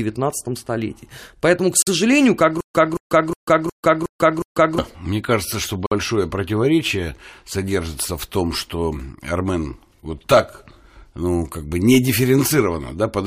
19 столетии. Поэтому, к сожалению, к огромному Дима. Мне кажется, что большое противоречие содержится в том, что Армен вот так ну, как бы не дифференцированно, да,